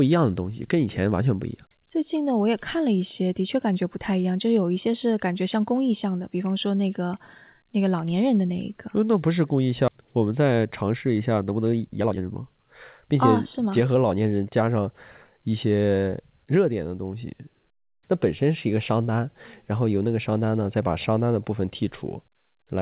一样的东西，跟以前完全不一样。最近呢，我也看了一些，的确感觉不太一样。就有一些是感觉像公益像的，比方说那个那个老年人的那一个。那不是公益像，我们在尝试一下能不能演老年人嘛，并且结合老年人加上一些热点的东西。那本身是一个商单，然后由那个商单呢，再把商单的部分剔除，来